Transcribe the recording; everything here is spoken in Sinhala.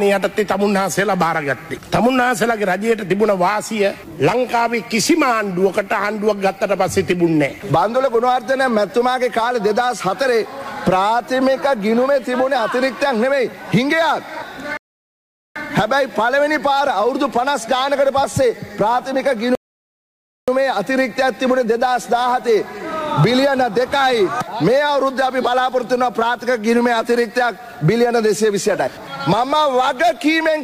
යටතේ තමුන්හාසෙලා බාරගත්තේ. තමුන්හාසලගේ රජයට තිබුණ වාසිය ලංකාවේ කිසිම ආණ්ඩුවකට ආණ්ඩුවක් ගත්තට පස්සේ තිබුණේ. බන්දුල ගුණවර්ධන මැතුමාගේ කාලේ 2004 ප්‍රාථමික ගිණුමේ තිබුණේ අතිරික්තයක් නෙමෙයි හිඟයක්. හැබැයි පළවෙනි පාර අවුරුදු 50 ගානකට පස්සේ ප්‍රාථමික ගිණුමේ අතිරික්තයක් තිබුණේ 2017 බිලියන දෙකයි මේ අවුරුද්ධ අපි බලාපොරත්තුන ප්‍රාථක ගිරුමේ අතිරික්තයක් බිලියන දෙසේ විසියටයි. මම වග කීමෙන්